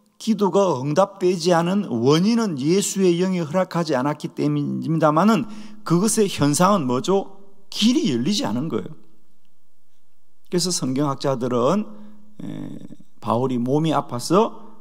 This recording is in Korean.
기도가 응답되지 않은 원인은 예수의 영이 허락하지 않았기 때문입니다만은 그것의 현상은 뭐죠? 길이 열리지 않은 거예요. 그래서 성경학자들은 바울이 몸이 아파서